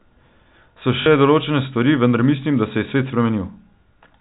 So še določene stvari, vendar mislim, da se je svet spremenil.